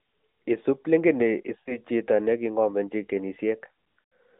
Isib linkini isich chito neking'omenji ginisiek